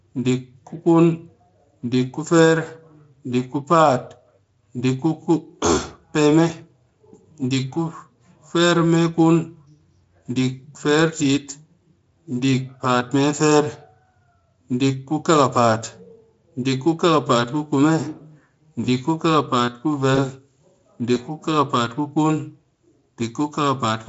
dick ku kun dick ku fire dick ku paat dick ku peme dick ku kuwa firemikun dick fire tit dick paat mefire dick ku kaapaat dick ku kaapaat ku kume dick ku kaapaat vel dick ku kaapaat ku kun dick, ku kaapaat